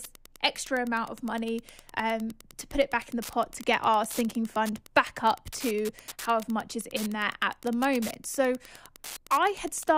extra amount of money um, to put it back in the pot to get our sinking fund back up to however much is in there at the moment. So I had